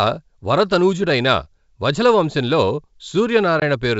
వరతనూజుడైన వఝల వంశంలో సూర్యనారాయణ పేరుతో